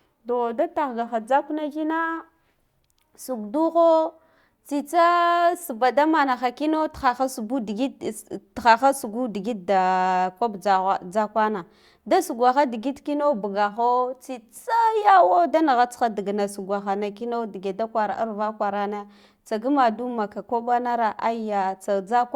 to da tahgaha tzakna kina sukduhoo tsitsa sba da mandna kina tinaha sbu digit tihaha sugu digit da koɓ tzaho tzakwana da sugaha digit kina bugaho tsitsa yawo da nigha tsiha ndigina sugahana kina ndige da kara aruaha kwarana tsa gumadu makoɓanara ayya tsa tzakwar